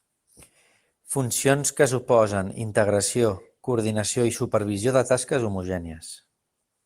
Funcions que suposen integració, coordinació i supervisió de tasques homogènies.